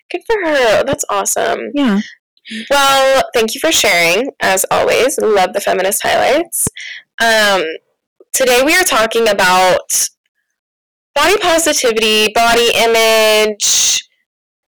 Good for her. That's awesome. Yeah. Well, thank you for sharing as always. Love the feminist highlights. Um today we are talking about body positivity, body image,